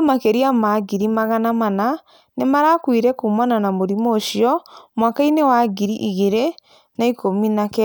makĩria ma ngiri Magana mana 400,000 nĩmarakuire kumana na mũrimũ ũcio mwaka-inĩ wa ngiri igirĩ na ikumi na